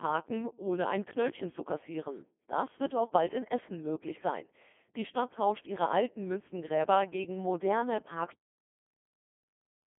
parken, ohne ein Knöllchen zu kassieren. Das wird auch bald in Essen möglich sein. Die Stadt tauscht ihre alten Münzengräber gegen moderne Parkscheinautomaten Die